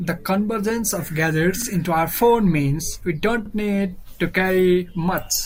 The convergence of gadgets into our phone means we don't need to carry much.